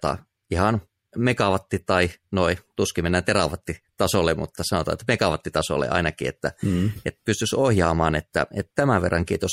ihan megawatti tai noin, tuskin mennään tasolle, mutta sanotaan, että megawattitasolle ainakin, että, mm. että pystyisi ohjaamaan, että, että tämän verran kiitos